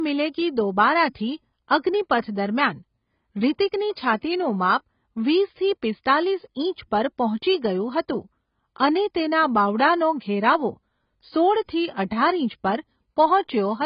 મિલેગી દોબારા, થી અગ્નિપથ દરમિયાન, હૃતિકની છાતીનું માપ, વિસ થી પિસ્તાલિસ ઇંચ પર પહોંચી ગયું હતું, અને તેના બાવડાનો ઘેરાવો, સોળ થી અઢાર ઇંચ પર પહોંચ્યો